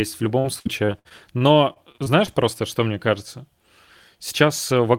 в любом случае. Но знаешь просто, что мне кажется? Сейчас э, вокруг